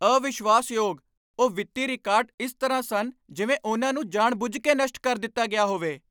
ਅਵਿਸ਼ਵਾਸਯੋਗ! ਉਹ ਵਿੱਤੀ ਰਿਕਾਰਡ ਇਸ ਤਰ੍ਹਾਂ ਸਨ ਜਿਵੇਂ ਉਨ੍ਹਾਂ ਨੂੰ ਜਾਣਬੁੱਝ ਕੇ ਨਸ਼ਟ ਕਰ ਦਿੱਤਾ ਗਿਆ ਹੋਵੇ!